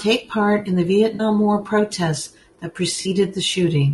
take part in the Vietnam War protests that preceded the shootings.